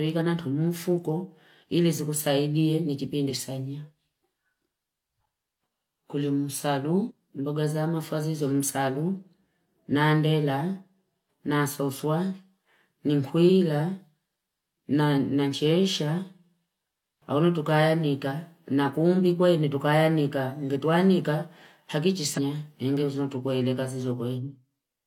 ika natumufuko ili zikusaidie ni chipindi sanya, kuli msalu mboga zamafasi zuli msalu nandela nasufwa ni kuila na nachemsha olutukanika nakuludi kwnei tukaanika, ningetukanika hangichisanya ingezumtu kweile kazi ndo koila.